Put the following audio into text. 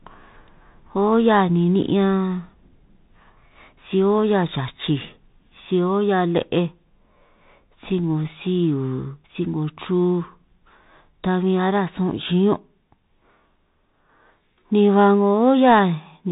olla ni ni'ñan, si olla xachij si olla le'ej si 'ngo siuu si 'ngo chruj ta bin aráj sun' xiñún', ni ba 'ngo olla